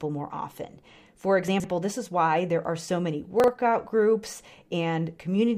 more often. For example, this is why there are so many workout groups and communities